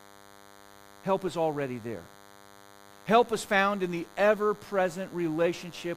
help is already there. Help is found in the ever present relationship